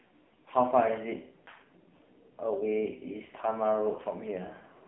How Far IS IT away IS Talma Road from here